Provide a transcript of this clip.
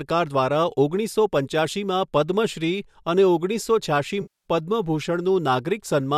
સરકાર દ્વારા ઓગણીસો પંચ્યાશીમાં પદ્મશ્રી અને ઓગણીસો છ્યાશીમાં પદ્મ ભૂષણનું નાગરિક સન્માન